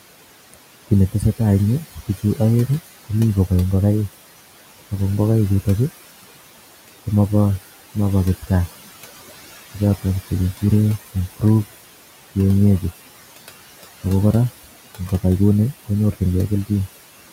kiii netesetai eng yuu, bichuu aeng kobae ngogaik ago ngogaik chutachu ko mabaa kipkaa chuu ko[]cs improved[]cs]kienyeji ago koraa ngobai kouni konyorchin gei kelchin